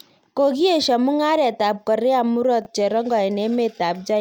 Kokiesiio mungaret ab korea murot cherongo en emet ab